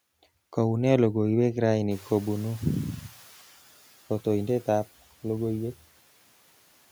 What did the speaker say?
Kaunee logoiwek raini kobuni kotoindetab logoiwek